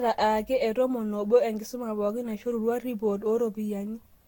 ake etomonobo, enkisuma pookin naishorutua ripoot ooropiyani.